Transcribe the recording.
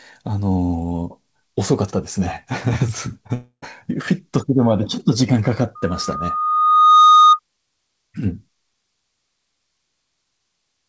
あのー遅かったですね。フィットするまでちょっと時間かかってましたね。うん。